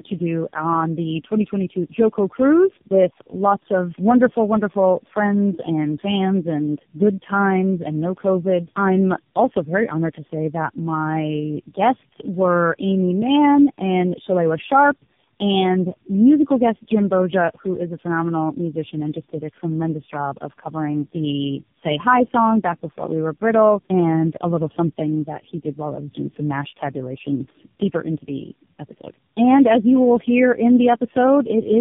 to do on the 2022 JoCo Cruise with lots of wonderful, wonderful friends and fans and good times and no COVID. I'm also very honored to say that my guests were Aimee Mann and Shalewa Sharpe and musical guest Jim Boggia, who is a phenomenal musician and just did a tremendous job of covering the Say Hi song back before we were brittle and a little something that he did while I was doing some mash tabulations deeper into the episode. And as you will hear in the episode, it is